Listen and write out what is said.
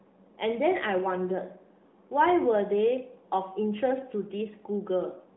and then I wonder why were they of interest to this schoolgirl